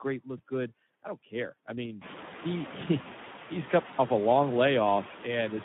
great look good. I don't care. I mean, he. he He's coming off a long layoff and his